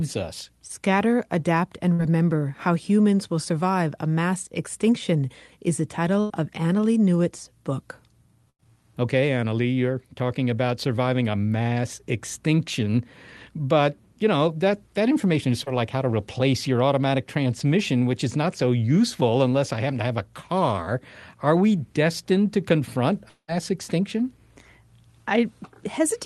us. Scatter, Adapt, and Remember How Humans Will Survive a Mass Extinction is the title of Annalee Newitz's book. Okay, Annalie, you're talking about surviving a mass extinction, but you know that that information is sort of like how to replace your automatic transmission which is not so useful unless i happen to have a car are we destined to confront mass extinction I hesitate